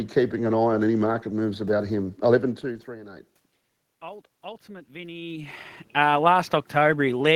keeping an eye on any market moves about him. 11, 2, 3, and 8. Ult- Ultimate Vinny, uh, last October, he led